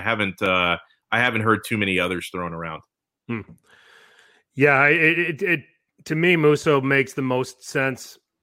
haven't uh, I haven't heard too many others thrown around. Hmm. Yeah, it, it, it to me Musso makes the most sense.